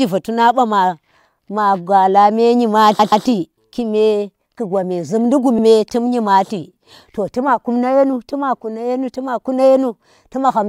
njiva tuna ba ma ma gwala me nyimalli, kime gwami zhumdi gune tum nyi malti to tuma kuna yenu tima kuna yenu tima kina yenu ti magham